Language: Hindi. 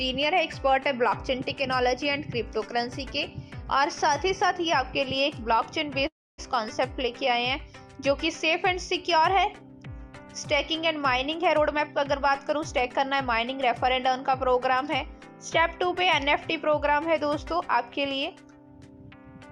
इंजीनियर है एक्सपर्ट है blockchain technology and cryptocurrency के और साथ ही साथ ही आपके लिए एक ब्लॉकचेन बेस्ड कॉन्सेप्ट लेके आए हैं जो कि सेफ एंड सिक्योर है स्टैकिंग एंड माइनिंग है रोड मैप अगर बात करूँ स्टैक करना है माइनिंग रेफर एंड अर्न का प्रोग्राम है स्टेप टू पे एन प्रोग्राम है दोस्तों आपके लिए